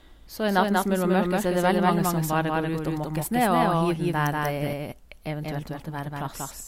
Så i nattens mulm og mørke så er det veldig mange som bare går ut og måker snø og hiver den der det e eventuelt måtte være plass.